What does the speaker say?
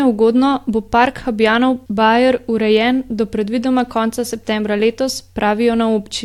ugodno, bo park Habjanov bajer urejen do predvidoma konca septembra letos, pravijo na občini.